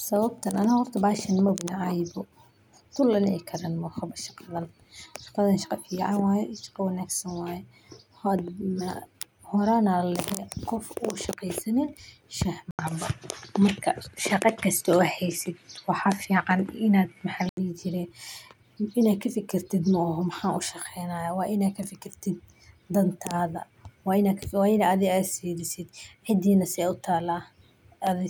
Sabta, aniga horta maba ilawi karo howshan, Si sawirkaasi u noqdo mid qurux badan, waxaa muhiim ah in la helo iftiin dabiici ah oo wanaagsan, gaar ahaan qorrax soo bixitaanka ama qorrax dhacaya, waayo markaas iftiinka cadceedu wuu jilicsan yahay oo wuxuu siinayaa sawirka midab diiran iyo muuqaal degan. Qofka xidhan sidiisa quruxda badan ayaa lagu habeyn karaa inuu istaago meel beer furan ah, halkaas oo cagaarka beeraha ama ubaxa midabada badan leh uu asalka ka dhigo. Sidaha laftiisa, haddii uu yahay mid leh midab farxad leh sida cad, buluug, casaanka fudud, ama jaalle khafiif ah, wuxuu la jaan qaadayaa midabada dhirta iyo ubaxa, taasoo sawirka siinaysa